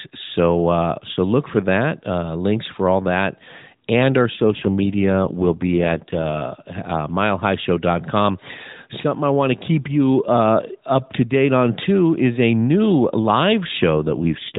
So uh, so look for that. Uh, links for all that and our social media will be at uh, uh, milehighshow.com. Something I want to keep you uh, up to date on too is a new live show that we've